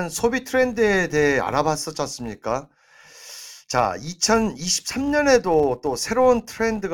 소비 트렌드에 대해 알아봤었지 않습니까? 자, 2023년에도 또 새로운 트렌드가